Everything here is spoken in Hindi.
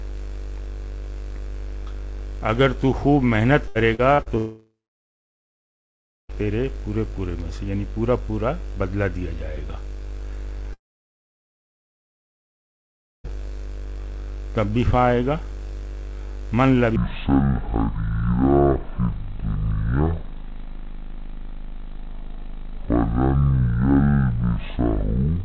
अगर तू खूब मेहनत करेगा तो तेरे पूरे पूरे में से यानी पूरा पूरा बदला दिया जाएगा तब भी फाएगा मन लबिसल हरीरा फिर दुनिया फलन यल बिसाहू